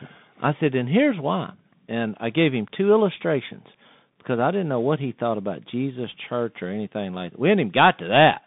I said, "And here's why." And I gave him two illustrations because I didn't know what he thought about Jesus, church, or anything like that. We hadn't even got to that.